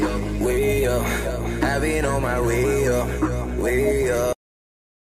up, way up. I've been on my way up, way up.